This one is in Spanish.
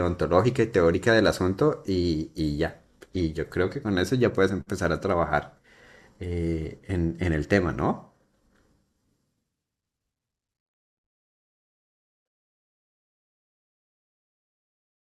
deontológica y teórica del asunto y, y ya. Y yo creo que con eso ya puedes empezar a trabajar eh, en, en el tema, ¿no?